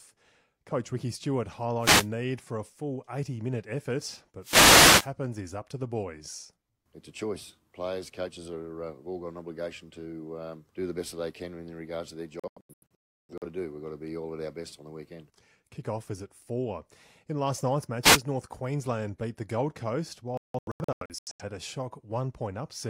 Coach Ricky Stuart highlighting the need for a full 80 minute effort, but whether that happens is up to the boys. It's a choice. Players, coaches are, uh, have all got an obligation to um, do the best that they can in regards to their job, and that's what we've got to do. We've got to be all at our best on the weekend. Kick-off is at four. In last night's matches, North Queensland beat the Gold Coast, while the Rabbitohs had a shock one-point upset